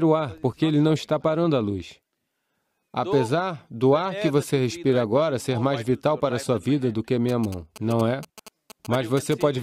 o ar porque ele não está parando a luz. Apesar do ar que você respira agora ser mais vital para a sua vida do que a minha mão, não é? Mas você pode